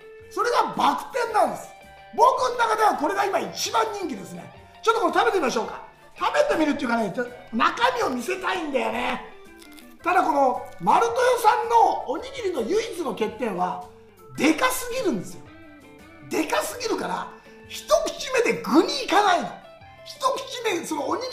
それが爆天なんです僕の中ではこれが今一番人気ですねちょっとこれ食べてみましょうか食べてみるっていうかね中身を見せたいんだよねただこの丸豊さんのおにぎりの唯一の欠点はでかすぎるんですよでかすぎるから一口目で具にいかないの一口目そのおに